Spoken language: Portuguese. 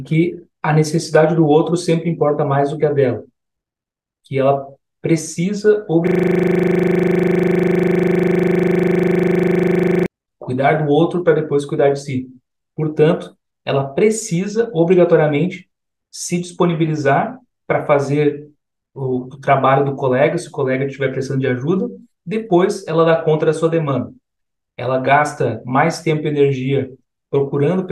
que a necessidade do outro sempre importa mais do que a dela. Que ela precisa Cuidar do outro para depois cuidar de si. Portanto, ela precisa obrigatoriamente se disponibilizar para fazer o, o, trabalho do colega, se o colega estiver precisando de ajuda, depois ela dá conta da sua demanda ela gasta mais tempo e energia procurando